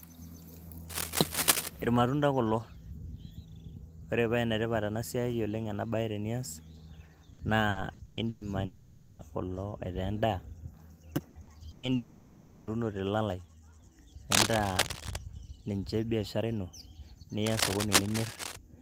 irmatunda kulo, ore paa enetipat ena siai oleng' ena bae tenias, indim kulo aitaa endaa indim atuuno te lalai nintaa ninche biashara ino niya sokoni nimir.